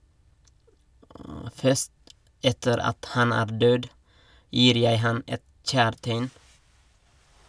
"Først etter at han er død, gir jeg han et kjærtegn."